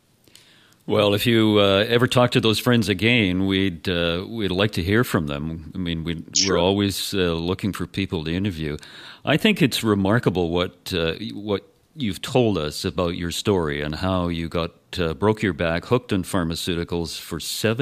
Well, if you uh, ever talk to those friends again, we'd uh, we'd like to hear from them. I mean, we sure. we're always uh, looking for people to interview. I think it's remarkable what uh, what you've told us about your story and how you got uh, broke your back, hooked on pharmaceuticals for seven